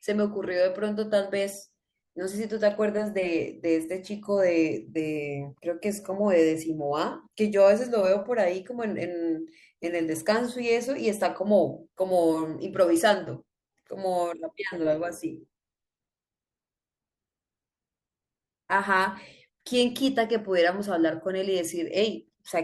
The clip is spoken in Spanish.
se me ocurrió de pronto tal vez, no sé si tú te acuerdas de, de este chico de, de, creo que es como de décimo A, que yo a veces lo veo por ahí como en, en, en el descanso y eso, y está como, como improvisando, como rapeando, algo así. Ajá, ¿quién quita que pudiéramos hablar con él y decir, hey, o sea,